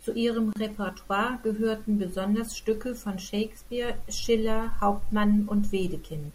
Zu ihrem Repertoire gehörten besonders Stücke von Shakespeare, Schiller, Hauptmann und Wedekind.